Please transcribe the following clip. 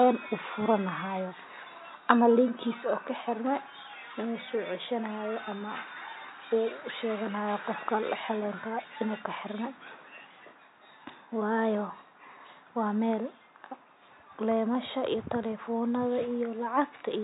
line ufurani xayo, ama line kisa ukaxirme ama socesheni xayo, ama ushegani xayo gofka inukaxirmo, wayo wa mel limasha iyo talephonada iyo